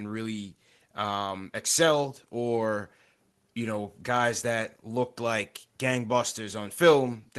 and really um, excelled or you know guys that looked like gangbusters on film